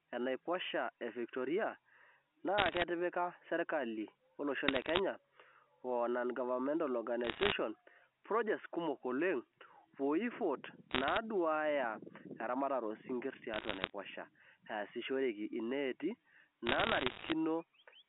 enaiposha evictoria naa ketipika sirkali olosho le Kenya oo aa non- governmental organisation, projects kumok oleng ooifot naduaaya eramatata oosinkir tiatu enaiposha easishoreki ineeti naanarikino